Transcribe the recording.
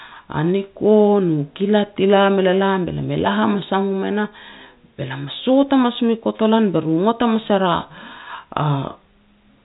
a-a niko nu kilat ti la mel a lam, be lam e la hamas a mum e nah, be lam e sot hamas mui kotolan be ru e ngot hamas er a-a